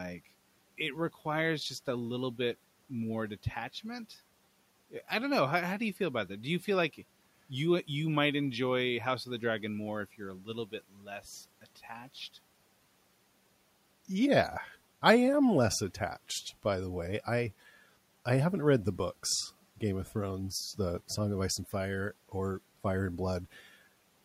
like it requires just a little bit more detachment i don't know how, how do you feel about that do you feel like you you might enjoy house of the dragon more if you're a little bit less attached yeah i am less attached by the way i I haven't read the books, Game of Thrones, the Song of Ice and Fire, or Fire and Blood.